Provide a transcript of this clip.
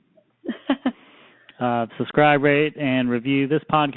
uh, subscribe, rate, and review this